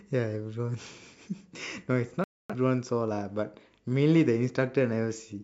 ya it was no it's not everyone saw lah but mainly the instructor never see